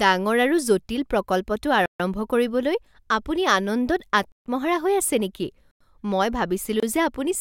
ডাঙৰ আৰু জটিল প্ৰকল্পটো আৰম্ভ কৰিবলৈ আপুনি আনন্দত আত্মহাৰা হৈ আছে নেকি? মই ভাবিছিলো যে আপুনি